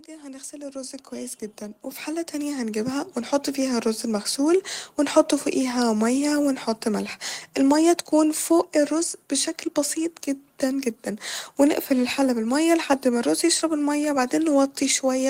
حاجة هنغسل الرز كويس جدا وف حلة تانية هنجبها ونحط فيها الرز المغسول ونحط فوقيها مية ونحط ملح ، المية تكون فوق الرز بشكل بسيط جدا جدا ، ونقفل الحلة بالمية لحد ما الرز يشرب المية بعدين نوطي شوية